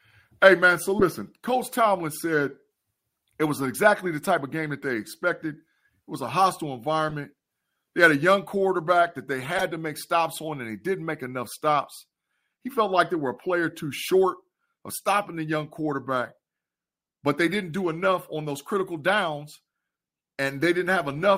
Hey man, so listen, Coach Tomlin said it was exactly the type of game that they expected. It was a hostile environment. They had a young quarterback that they had to make stops on, and they didn't make enough stops. He felt like they were a player too short of stopping the young quarterback, but they didn't do enough on those critical downs, and they didn't have enough